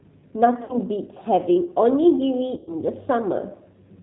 nothing beats having Onigiri in the summer